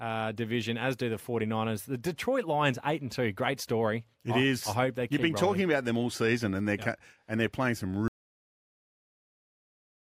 uh, division, as do the 49ers. The Detroit Lions, 8 and 2. Great story. It I, is. I, hope they You've been rolling. talking about them all season, and they're, ca- and they're playing some really